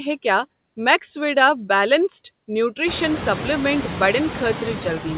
ہیٚکیٛاہ میکسویڈا balanced nutrition supplement بڑٮ۪ن خٲطرٕ جلدِی